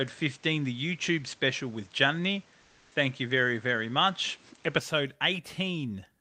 15, the YouTube special with Janni. Thank you very, very much. Episode 18,